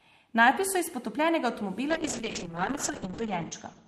Najprej so iz potopljenega avtomobila izvlekli mamico in dojenčka.